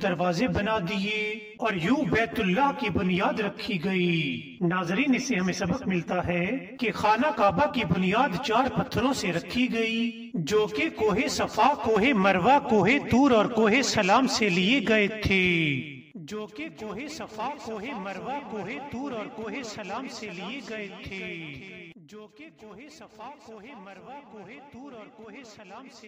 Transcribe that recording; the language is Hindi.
दरवाजे बना दिए और यूं बैतुल्लाह की बुनियाद रखी गई नाजरीन इससे हमें सबक मिलता है कि खाना काबा की बुनियाद चार पत्थरों से रखी गई जो के कोहे सफा कोहे मरवा कोहे तूर और कोहे सलाम से लिए गए थे जो कि कोहे सफा कोहे मरवा कोहे तूर और कोहे सलाम से लिए गए थे जो कि कोहे सफा कोहे मरवा कोहे तूर और कोहे सलाम से